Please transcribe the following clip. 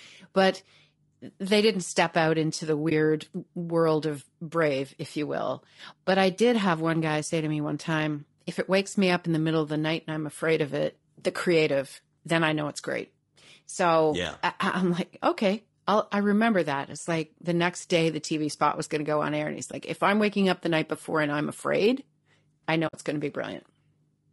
But they didn't step out into the weird world of brave, if you will. But I did have one guy say to me one time, if it wakes me up in the middle of the night and I'm afraid of it, the creative, then I know it's great. So yeah. I, am like, okay, I'll, I remember that. It's like the next day the TV spot was going to go on air. And he's like, if I'm waking up the night before and I'm afraid, I know it's going to be brilliant.